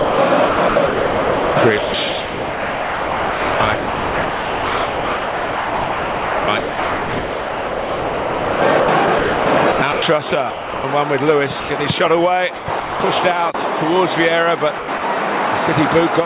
Grealish. Assu by Tommy Asu, foul by the right back. Trossard, one-on-one with Lewis, getting his shot away, pushed out towards Vieira, but the City boot got